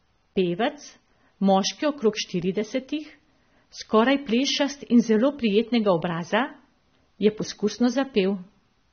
Pevec, moški okrog štiridesetih, skoraj plešast in zelo prijetnega obraza, je poskusno zapel.